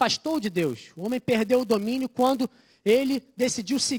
afastou de Deus. O homem perdeu o domínio quando ele decidiu